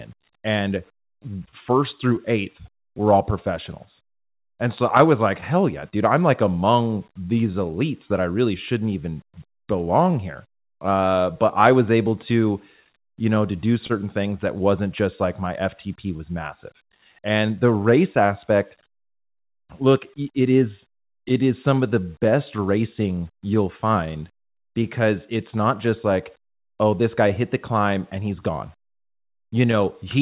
And first through eighth were all professionals. And so I was like, hell yeah, dude, I'm like among these elites that I really shouldn't even belong here. Uh, but I was able to, you know, to do certain things that wasn't just like my FTP was massive. And the race aspect, look, it is it is some of the best racing you'll find because it's not just like oh, this guy hit the climb and he's gone. You know, he